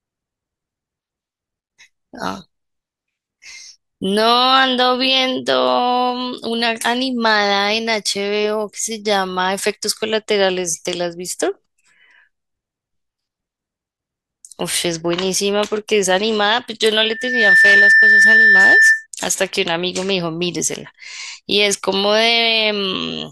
Ah, No, ando viendo mm, una animada en HBO que se llama Efectos Colaterales, ¿te la has visto? Uf, es buenísima porque es animada, pues yo no le tenía fe a las cosas animadas hasta que un amigo me dijo, míresela. Y es como de, mm,